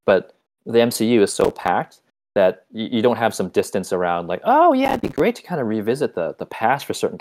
But the MCU is so packed that you, you, don't have some distance around like, oh yeah, it'd be great to kind of revisit the, the past for certain